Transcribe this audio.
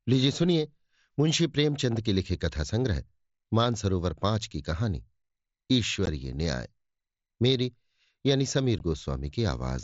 लीजिए सुनिए मुंशी प्रेमचंद के लिखे कथा संग्रह मानसरोवर पांच की कहानी ईश्वरीय न्याय मेरी यानी समीर गोस्वामी की आवाज